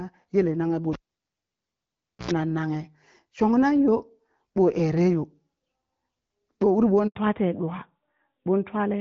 yele nanghe ɓo kanan nanghe shong nan yo ɓoereyo ɓo uri ɓon twate ɗwa ɓon twale